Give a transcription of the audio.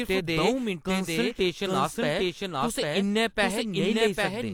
सिर्फ दऊं मिंटें दे कंसलटेशन आस्तै तुस इन्ने पैसे